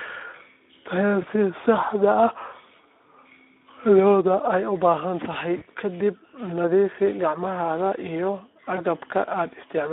tahay tii saxda ahayd lo’dana ay u baahan tahay. Ka dib, nadiifi gacmahaaga iyo agabka aad